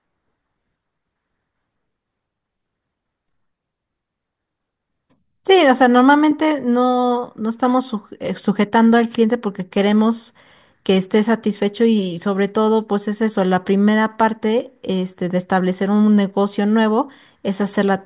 Sí, o sea, normalmente no, no estamos suj- eh, sujetando al cliente porque queremos que esté satisfecho y sobre todo, pues es eso, la primera parte este, de establecer un negocio nuevo es hacer la